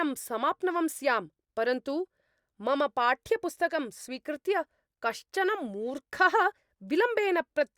समाप्नवं स्यां, परन्तु मम पाठ्यपुस्तकं स्वीकृत्य कश्चन मूर्खः विलम्बेन